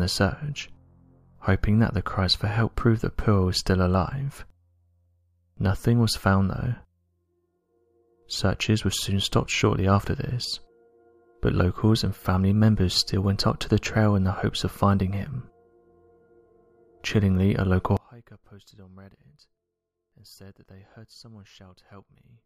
the search, hoping that the cries for help proved that Pua was still alive. Nothing was found though. Searches were soon stopped shortly after this, but locals and family members still went up to the trail in the hopes of finding him. Chillingly, a local hiker posted on Reddit and said that they heard someone shout, Help me.